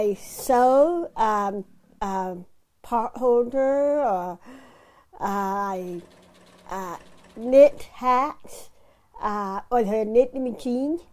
sew um, um, part holder, or uh, I uh, knit hats uh, her knitting machine.